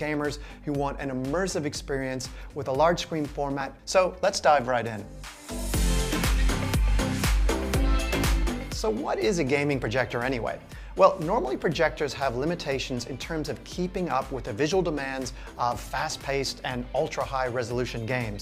gamers who want an immersive experience with a large screen format. So let's dive right in. So what is a gaming projector anyway? Well, normally projectors have limitations in terms of keeping up with the visual demands of fast-paced and ultra-high resolution games.